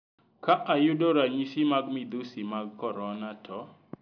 Ka ayudo ranyisi mag midhusi mag korona to?